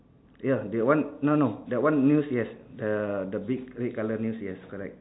ya that one no no that one news yes the the big red colour news yes correct